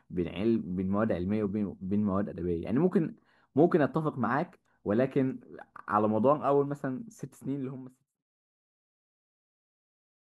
بين علم بين مواد علميه وبين بين مواد ادبيه يعني ممكن ممكن اتفق معاك ولكن على مدار اول مثلا ست سنين اللي هم الست سنين بتوع ابتدائي يكون لا